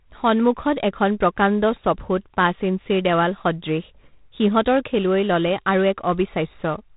সন্মুখত এখন প্ৰকাণ্ড ছফুট পাঁচ ইঞ্চিৰ দেৱাল সদৃশ সিহঁতৰ খেলুৱৈ ললে আৰু এক অবিশ্বাস্য